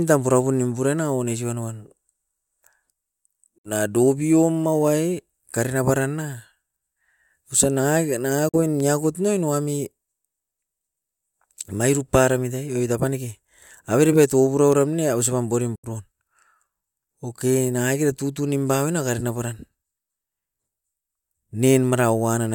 tam purapun nimpurana onesi banuan, na dobium awai, karana barana osa nangaken nangakoin niakut nen wami mairu paramit ai oit a paneke. Averepai touburo ram ne ausipam borim purou, oke nangakera tutunim paui nanga karina bara. Nin mara wan